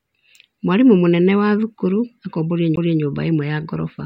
Mwarimũ mũnene wa thukuru akomborire nyũmba imwe ya ngoroba.